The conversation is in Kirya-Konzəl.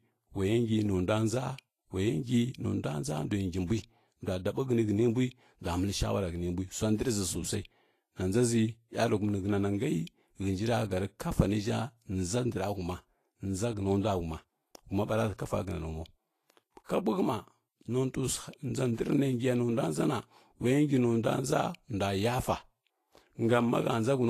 ulaya ngi nundua nʒa, waya ngi nuddua nʒa ndui ngim bui ndua daɓihəni hənimbui ndua məlishaulara hənimbui sua ndriʒi sosai, nanʒazi yaruhumi nihənanngai hənji rahəri kafa niʒhə nʒa ndrahuma nʒa həna ndua huma huma ɓara hə kasa hənanahumau ka ɓuhə mba notusua nʒa ndr na ngiya nundua nʒa na waya ngi nundua nʒa ndua yafa gam mahə nʒa